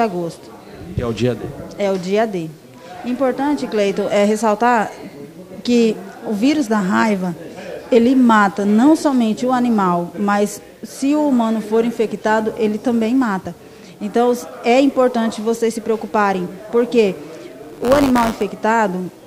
agosto. é o dia D. É o dia D. Importante, Cleiton, é ressaltar que o vírus da raiva, ele mata não somente o animal, mas se o humano for infectado, ele também mata. Então é importante vocês se preocuparem, porque o animal infectado,